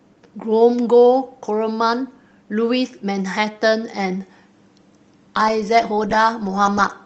Dromgold Coleman Louis Mountbatten and Isadhora Mohamed